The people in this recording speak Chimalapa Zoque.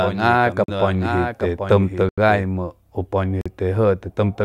pʉñʉji cap nʉaŋ aca pʉñʉji te tʉn tʉgaymʉ ʉ pʉñuji jʉʉ te tʉm